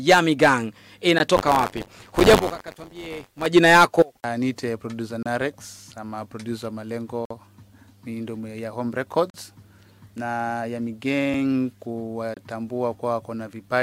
Yami Gang inatoka wapi? Hujambo kaka, tuambie majina yako. Ah, niite producer Narex ama producer Malengo, mimi ndo ya Home Records na Yami Gang kuwatambua kwa wako na